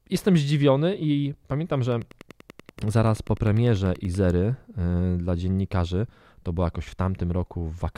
jestem zdziwiony i pamiętam, że zaraz po premierze Izery yy, dla dziennikarzy, to było jakoś w tamtym roku w